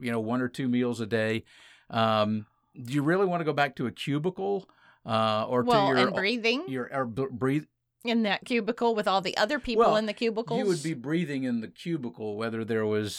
you know, one or two meals a day. Um, do you really want to go back to a cubicle uh, or well, to your and breathing? Your or breathe in that cubicle with all the other people well, in the cubicle. You would be breathing in the cubicle whether there was